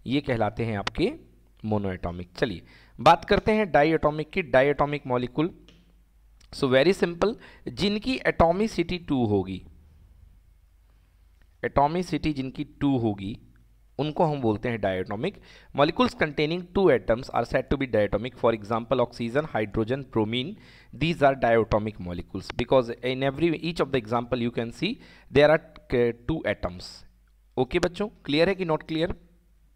ये कहलाते हैं आपके मोनो एटॉमिक चलिए बात करते हैं डाई एटॉमिक की di atomic molecule so very simple जिनकी एटॉमिसिटी टू होगी एटॉमिसिटी जिनकी टू होगी उनको हम बोलते हैं diatomic molecules containing two atoms are said to be diatomic for example oxygen hydrogen bromine these are diatomic molecules because in every each of the example you can see there are two atoms okay बच्चों clear है कि not clear